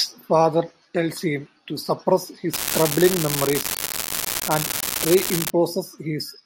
father tells him to suppress his troubling memories and re-imposes his